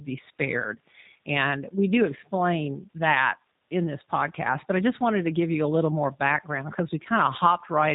be spared. And we do explain that in this podcast, but I just wanted to give you a little more background because we kind of hopped right